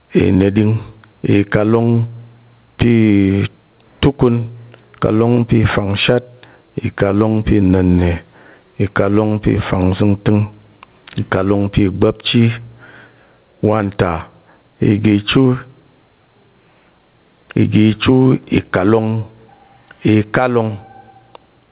neɗing, ikalong pi tukun, ikalong pi kpa̱ɗing, ikalong pi fangshat, ikalong pi na̱nne, ikalong pi fangzəngtəng, ikalong pi gba̱pchi. Wanta iga ichu ìkalong ikalong